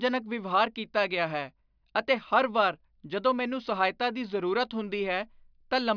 ਵਿਵਹਾਰ ਕੀਤਾ ਗਿਆ ਹੈ ਅਤੇ ਹਰ ਵਾਰ ਜਦੋਂ ਮੈਨੂੰ ਸਹਾਇਤਾ ਦੀ ਜ਼ਰੂਰਤ ਹੁੰਦੀ ਹੈ ਤਾਂ ਲੰਬੇ